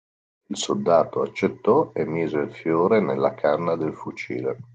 Il soldato accettò e mise il fiore nella canna del fucile.